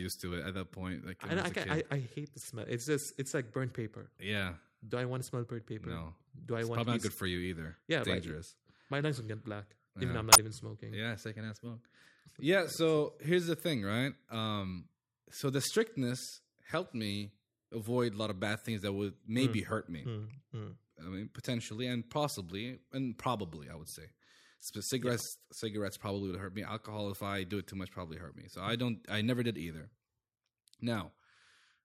used to it at that point. Like I, I, I, I, hate the smell. It's just it's like burnt paper. Yeah. Do I want to smell burnt paper? No. Do I it's want? Probably not good for you either. Yeah. Dangerous. Right. My lungs will get black. Yeah. Even I'm not even smoking. Yeah, secondhand smoke. Yeah. So here's the thing, right? Um, so the strictness helped me avoid a lot of bad things that would maybe mm. hurt me. Mm. Mm. I mean, potentially and possibly and probably, I would say cigarettes yeah. cigarettes probably would hurt me. Alcohol, if I do it too much, probably hurt me. So I don't. I never did either. Now,